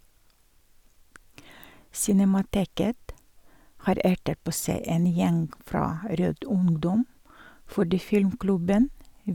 Cinemateket har ertet på seg en gjeng fra "Rød ungdom" fordi filmklubben